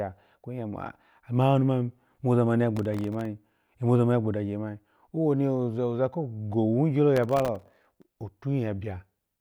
kweyi nya ah mawa mumani, mozani ya gbodagya ebe mani, mozu mani ni ya gbodagye ebe mani, moza mani ni ya gbodagye ebve mani, owoni oza ko gowo li gyolo yabalo, otuli ya biya,